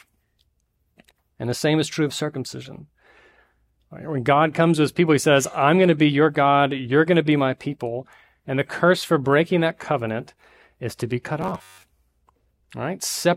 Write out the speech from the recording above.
And the same is true of circumcision. When God comes to his people, he says, I'm going to be your God, you're going to be my people. And the curse for breaking that covenant is to be cut off. All right? Separated